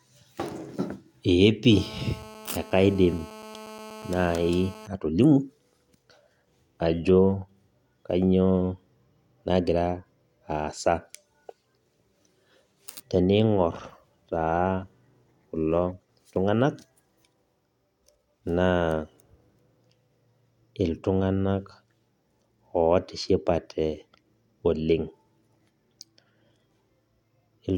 Eepi kaidim naaji atolimu ajo kainyoo nagira aasa. Tenigor naa kulo tunganak naa iltunganak ootishipate oleng.